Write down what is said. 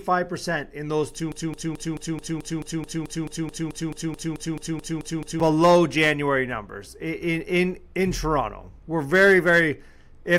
25% in those two below January numbers in in in Toronto. We're very very if